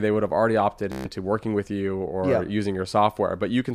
they would have already opted into working with you or yeah. using your software. But you can